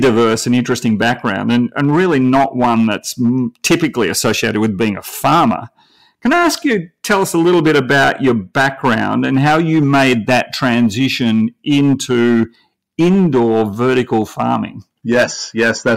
diverse and interesting background, and, and really not one that's typically associated with being a farmer. Can I ask you, tell us a little bit about your background and how you made that transition into indoor vertical farming? Yes, yes, that's